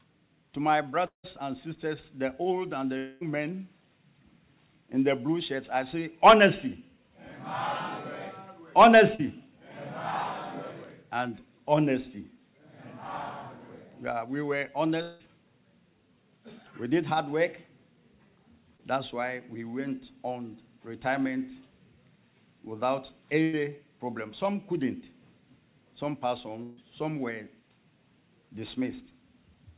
To my brothers and sisters, the old and the young men in the blue shirts, I say honesty Honesty. And honesty. Yeah, we were honest. We did hard work. That's why we went on retirement without any problem. Some couldn't. Some passed on. Some were dismissed.